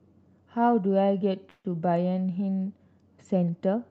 how do I get to Bayanihan Centre